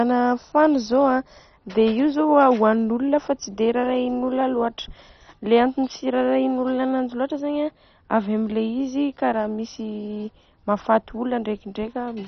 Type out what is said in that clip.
ambana fano zô an dia io zô an hoanin'olona fa tsy dia rarahinn'olona loatra. Ilay antony tsy irarahin'olona ananjy loatra zany an, le izy kara misy mahafaty olona ndrendreka